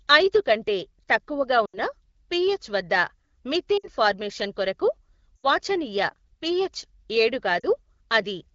అయిదు కంటే తక్కువగా పిఎచ్ వద్ద మిథేన్ ఫార్మేషన్ కొరకు వాఛనీయ పిఎచ్ ఏడు కాదు అది